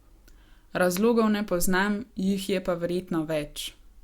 Razlogov ne pozam, jih je pa verjetno več.